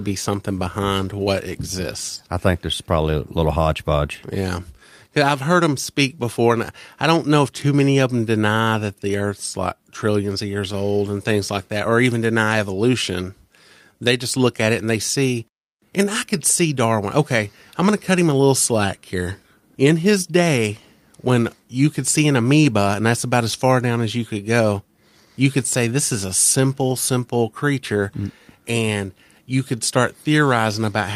be something behind what exists? I think there's probably a little hodgepodge. Yeah. I've heard them speak before, and I don't know if too many of them deny that the Earth's like trillions of years old and things like that, or even deny evolution. They just look at it and they see, and I could see Darwin. Okay, I'm going to cut him a little slack here. In his day, when you could see an amoeba, and that's about as far down as you could go, you could say this is a simple, simple creature, mm. and you could start theorizing about